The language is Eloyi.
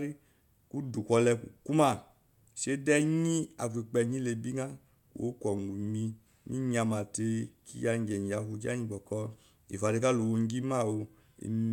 kudukole koko ma saide enyen aku ekpeyenle beya ukpo aya amatei lo